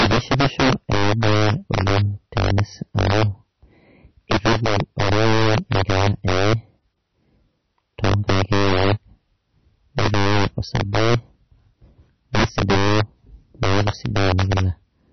itishipisho ena baye oleng teneesi amu ituku oltung'ani enkila enye tonkaik enyenak nitumia osabuni nesidanu neeku sidai ina kila